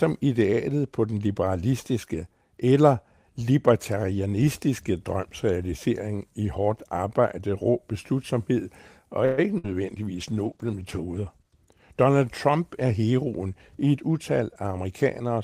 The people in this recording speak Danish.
som idealet på den liberalistiske eller libertarianistiske drømsrealisering i hårdt arbejde, rå beslutsomhed og ikke nødvendigvis noble metoder. Donald Trump er heroen i et utal af amerikaners